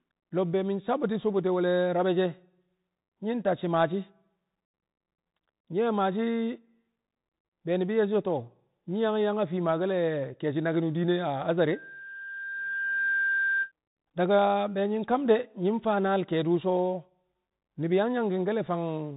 lo̱b be mi̱ sabu̱ti̱ sobote we̱l rab e̱ she̱ nyi̱ tacci̱ maashi̱ nye̱ maashi̱ be ni̱bi̱ ye̱shi̱ so̱ to̱o̱ nyi̱ yaa yang fii maake̱l ke̱e̱shi̱ naki̱n wu̱ diin e a Azare daga be nyi̱ kam de̱ nyi̱ faa naal ke̱e̱di̱ so̱ ni̱bi̱ yang nyangkike̱l fang